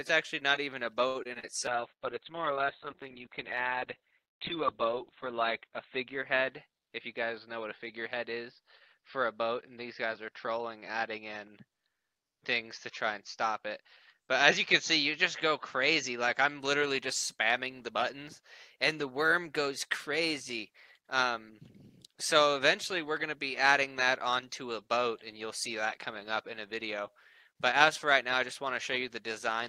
It's actually not even a boat in itself but it's more or less something you can add to a boat for like a figurehead if you guys know what a figurehead is for a boat and these guys are trolling adding in things to try and stop it. But as you can see, you just go crazy. Like I'm literally just spamming the buttons, and the worm goes crazy. Um, so eventually, we're going to be adding that onto a boat, and you'll see that coming up in a video. But as for right now, I just want to show you the design